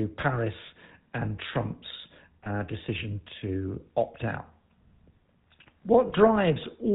Paris and Trump's uh, decision to opt out. What drives